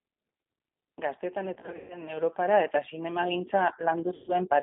Gaztetan etorri zen Europara eta zinemagintza landu zuen